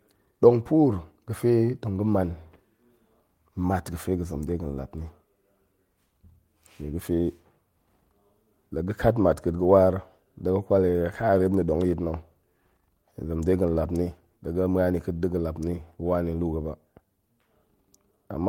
ɗong puur ga̱ fe tong ga̱ man mat ga̱ fe ga̱ zem de ga̱n lap ni, nie ga̱ fe la ga̱ kat mat ka̱a̱t ga̱ waar ɗe ga̱ kwal i reep nɗe na̱ ɗong yit na̱, hen zem de ga̱n lap ni ga̱ wa ni luu ga̱ ba, ama